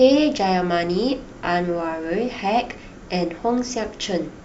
K Jayamani Anwarul Haque and Hong Sek Chern